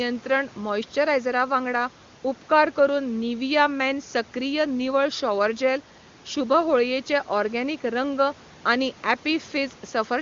नियंत्रण मॉइस्चरायझरा वांगडा, उपकार करून निव्हिया मेन सक्रिय निवळ शॉवर जॅल, शुभ होळयेचे ओर्गेनिक रंग आनी ॲपी फिझ